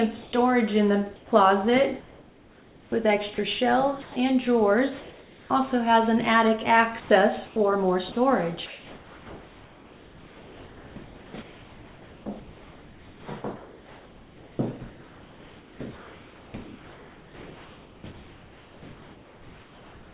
of storage in the closet with extra shelves and drawers also has an attic access for more storage.